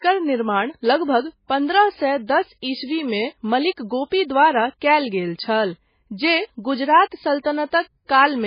एकर निर्माण लगभग पन्द्रह सए दस ईस्वीमे मलिक गोपी द्वारा कयल गेल छल, जे गुजरात सल्तनतक कालमे